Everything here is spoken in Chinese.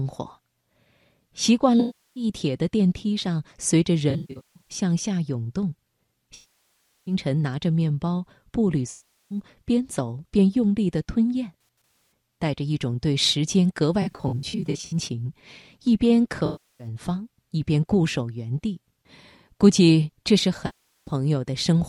活。习惯了地铁的电梯上随着人流向下涌动，晨拿着面包步履匆边走边用力的吞咽，带着一种对时间格外恐惧的心情，一边渴远方，一边固守原地。估计这是很朋友的生